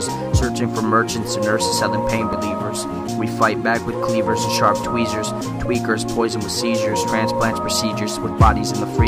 Searching for merchants and nurses selling pain relievers. We fight back with cleavers and sharp tweezers, tweakers, poison with seizures, transplants, procedures with bodies in the freezer,